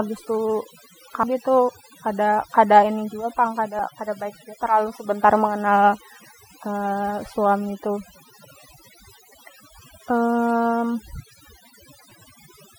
habis tu tadi tu kada- kada ini jua pang kada baik jua terlalu sebentar mengenal suami tu.